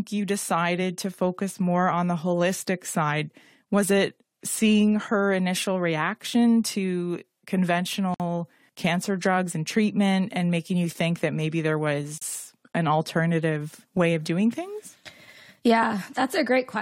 you decided to focus more on the holistic side? Was it seeing her initial reaction to conventional cancer drugs and treatment and making you think that maybe there was an alternative way of doing things? Yeah, that's a great